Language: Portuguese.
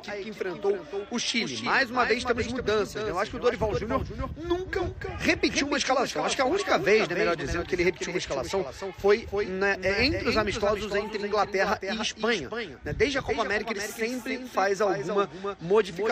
à equipe que enfrentou o Chile. Mais uma vez temos mudanças, né? Eu acho que o Dorival Júnior nunca repetiu uma escalação. Acho que a única vez, né, melhor dizendo, que ele repetiu uma escalação foi né, é, entre os amistosos entre Inglaterra e Espanha. Né? Desde a Copa América ele sempre faz alguma